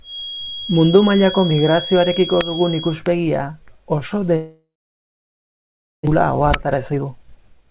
Mundu mailako migrazioarekiko dugun ikuspegia oso dugula ohartarazi du.